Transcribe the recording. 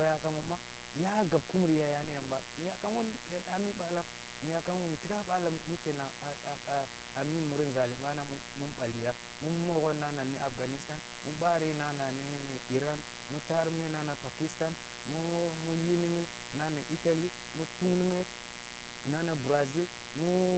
yakam ba ma, ya a gab kumuri yay a ni yamba, nyakam wo e e ami balam nya kam, ntiggham balam yin kunna a a mi kuri bana mu nballli ya mu mogho mani akganistan, mu bare, nnani ni iran, mu tarum me na n ani pakistan, my yinighe ma itali, mu tung he nna ha brazil,